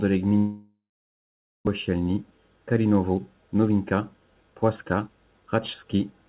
les gminy Kościelny, Kalinowo, Nowinka, Płaska, Raczki